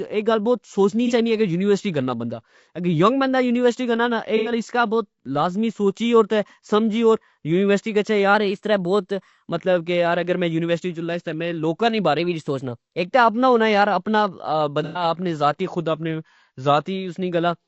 اے گل بوت سوچنی چائی نی اگر یونیورسٹی گچھنا بندا اگر ینگ بندا یونیورسٹی گنا نا اے گل اس کا بوت کاظمی سوچی اور تہ سمجی اور یوینورسٹی گچھہ یار اسطرع بوت مطلب کہ یونیورسٹی جلنا تہ میں لوکاں نے بارے وچ وی سوچنا .اک تہ اپنا ہانا کہ بندا اپنا ذاتی خود اپنے ذاتی گلاں